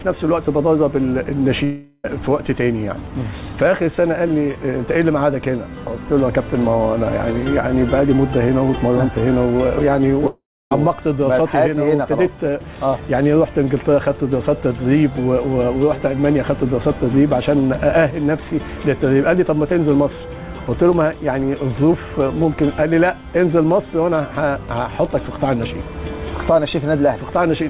نفس الوقت بدرب الناشئين في وقت تاني يعني في اخر السنه قال لي انت ايه اللي معادك هنا؟ قلت له يا كابتن ما هو انا يعني يعني بقى لي مده هنا واتمرنت هنا ويعني وعمقت دراساتي هنا وابتديت آه. يعني رحت انجلترا خدت دراسات تدريب ورحت المانيا خدت دراسات تدريب عشان ااهل نفسي للتدريب قال لي طب ما تنزل مصر قلت له ما يعني الظروف ممكن قال لي لا انزل مصر وانا هحطك في قطاع الناشئين قطعنا شيء في النادي الاهلي قطعنا شيء